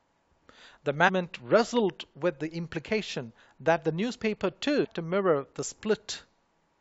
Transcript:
the management wrestled with the implication that the newspaper too to mirror the split